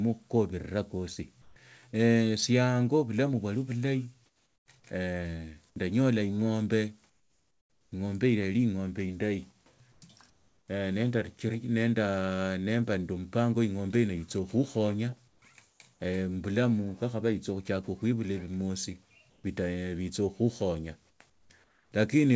khukoabira kosi sie ango bulamu bwali bulahi ndanyola ingomba ingombe iyo yali ingombe indahi. Namba nandi mupangi ing’omba ino itsakhukhonya mubalamu kakhaba itsaa khutsiaka khuibula bimosi biitsakhonya lakini